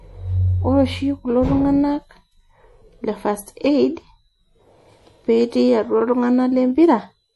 ore oshi kulo tung'anak le first aid petii atua iltung'anak lempira